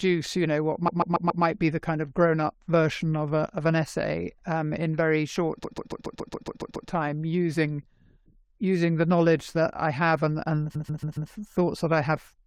produce, you know, what might be the kind of grown-up version of a of an essay um, in very short time, using using the knowledge that I have and and thoughts that I have